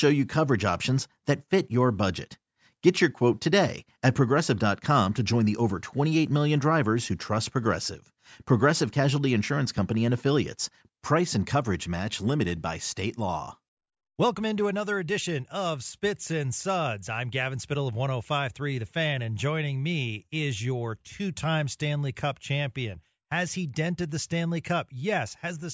you coverage options that fit your budget. Get your quote today at progressive.com to join the over 28 million drivers who trust Progressive. Progressive Casualty Insurance Company and Affiliates. Price and coverage match limited by state law. Welcome into another edition of Spits and Suds. I'm Gavin Spittle of 1053 The Fan, and joining me is your two time Stanley Cup champion has he dented the Stanley Cup? Yes. Has the